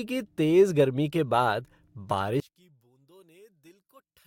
की तेज़ गर्मी के बाद बारिश की बूंदों ने दिल को